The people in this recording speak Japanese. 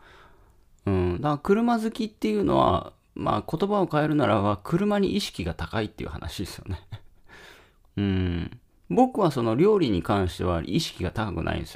うん、だから車好きっていうのは、まあ言葉を変えるならば、車に意識が高いっていう話ですよね うん。僕はその料理に関しては意識が高くないんです